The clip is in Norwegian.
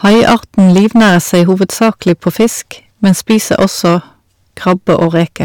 Haiarten livnærer seg hovedsaklig på fisk , men spiser også krabbe og reker.